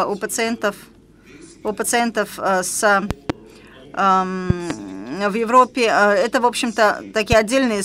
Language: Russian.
пациентов, у пациентов с в Европе. А, это, в общем-то, такие отдельные